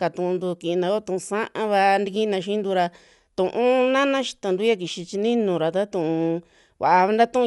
tu'untu kiina yo tu'un sa'ava tikina xiintu ra tu'un nana xitantu ya kixi chininu ra takuu vaa va tatu'un